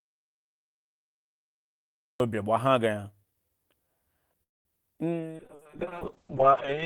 ɓye ɓwa hna ge yna; nɗye eza ga ɓwa eye